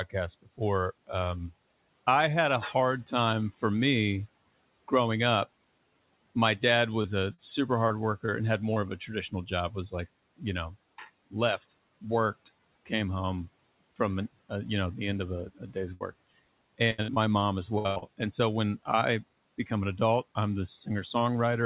podcast before. Um, I had a hard time for me growing up. My dad was a super hard worker and had more of a traditional job. Was like you know, left, worked, came home from an, uh, you know the end of a, a day's work and my mom as well. And so when I become an adult, I'm the singer songwriter.